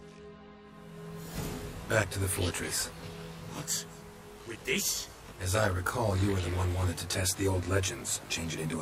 Back to the fortress. What? With this? As I recall, you were the one wanted to test the old legends, change it into a